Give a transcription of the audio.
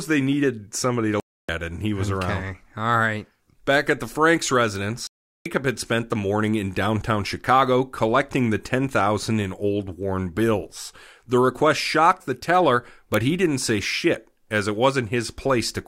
they needed somebody to at it, and he was okay. around. All right. Back at the Franks residence, Jacob had spent the morning in downtown Chicago collecting the 10,000 in old worn bills. The request shocked the teller, but he didn't say shit, as it wasn't his place to